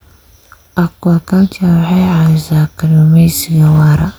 Aquaculture waxay caawisaa kalluumaysiga waara.